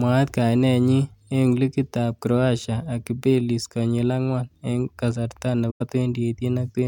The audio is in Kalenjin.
Mwaat kainet nyi eng ligit ab Croatia akibelis konyil ang'wan eng kasarta nebo 2018 ak